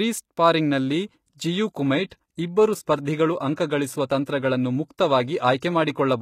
Free ಸ್ಪಾರಿಂಗ್ನಲ್ಲಿ ಜಿಯು ಕುಮೈಟ್, ಇಬ್ಬರು ಸ್ಪರ್ಧಿಗಳು ಅಂಕಗಳಿಸುವ ತಂತ್ರಗಳನ್ನು ಮುಕ್ತವಾಗಿ ಆಯ್ಕೆ ಮಾಡಿಕೊಳ್ಳಬಹುದು.